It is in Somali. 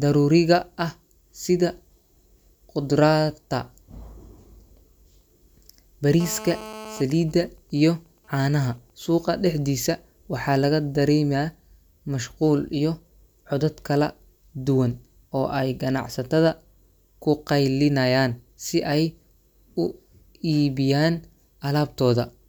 daruuriga ah sida khudraa dda, bariiska, saliidda iyo caanaha. Suuqa dhexdiisa, waxaa laga dareemaa mashquul iyo codad kala duwan oo ay ganacsatada ku qaylinayaan si ay u iibiyaan alaabtooda.